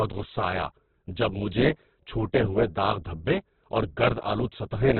غصہ آیا جب مجھے چھوٹے ہوئے داغ دھبے اور گرد آلود سطحوں